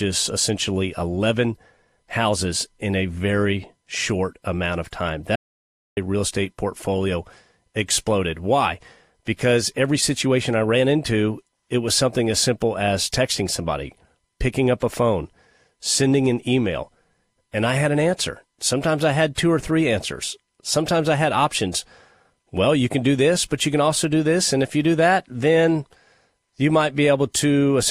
essentially 11 houses in a very short amount of time. That's real estate portfolio exploded. Why? because every situation I ran into, it was something as simple as texting somebody, picking up a phone, sending an email, and I had an answer. Sometimes I had two or three answers. Sometimes I had options. Well, you can do this, but you can also do this. And if you do that, then you might be able to